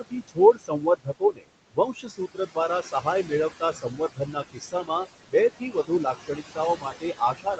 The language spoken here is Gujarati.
આનાથી છોડ સંવર્ધકોને વંશસૂત્ર દ્વારા સહાય મેળવતા સંવર્ધનના કિસ્સામાં બેથી વધુ લાક્ષણિકતાઓ માટે આશા રાખવાની